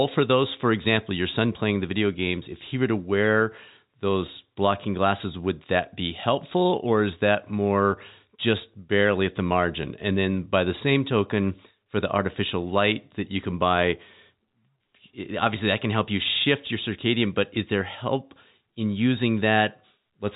for those? For example, your son playing the video games. If he were to wear those blocking glasses, would that be helpful, or is that more just barely at the margin. And then by the same token, for the artificial light that you can buy, obviously that can help you shift your circadian, but is there help in using that, let's